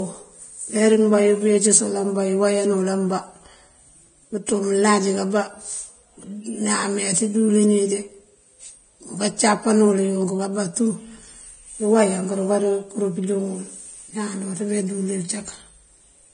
Uler uwí mbá pëyecës ambá këwáyan wël mbá këënţú mëlaj kábá. Iñaan meeţ indíwëlin iyi de, ba cápan wël unk kábá tú. Këwáyan kúrunká kúur pëënjuŋ, iñaan jooţ me ndíwëlin uncak.